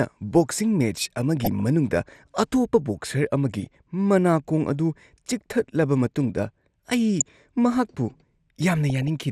boxing match ꯑꯃꯒꯤ ꯃꯅꯨꯡꯗ ꯑꯇꯣꯞꯄ ꯕꯣꯛꯁꯔ ꯑꯃꯒꯤ ꯃꯅꯥꯀꯣꯡ ꯑꯗꯨ ꯆꯤꯛꯊꯠꯂꯕ ꯃꯇꯨꯡꯗ ꯑꯩ ꯃꯍꯥꯛꯄꯨ ꯌꯥꯝꯅ ꯌꯥꯅꯤꯡꯈꯤꯗꯦ